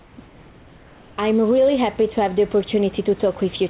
I'm really happy to have the opportunity to talk with you